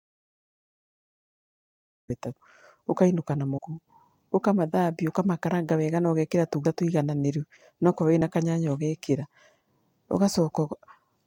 ĩtatũ ũkainũka namo gwaku, ũkamathambia ũkamakaranga wega na ũgekĩra tũmaguta tũigaganĩru, na akorwo wĩna nyanya ũgekĩra. Ũgacoka